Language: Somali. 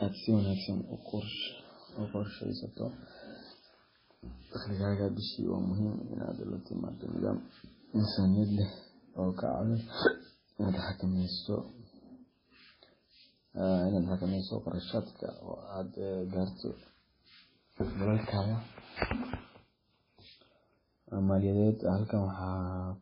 aad si wanaagsan u qorsheysato dakhligaaga bishii, waa muhiim inaad la timaado nidaam miisaaniyad leh oo kaa caawinaya inaad xakameyso kharashaadka, kaydsato, oo aad gaarto yoolalkaaga maaliyadeed. Halkan waxaa